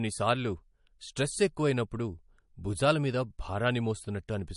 కొన్నిసార్లు, స్ట్రెస్ ఎక్కువైనప్పుడు, భుజాల మీద భారాన్ని మోస్తున్నట్టు